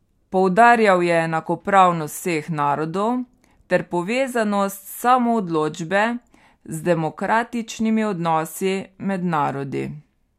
Poudarjal je enakopravnost vseh narodov ter povezanost samoodločbe z demokratičnimi odnosi med narodi.